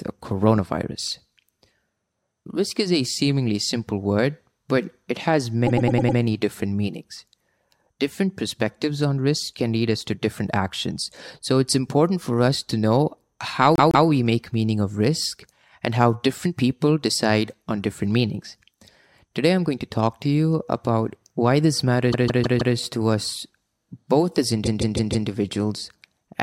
the coronavirus. Risk is a seemingly simple word, but it has many different meanings. Different perspectives on risk can lead us to different actions, so it's important for us to know how we make meaning of risk and how different people decide on different meanings. Today, I'm going to talk to you about why this matters to us both as individuals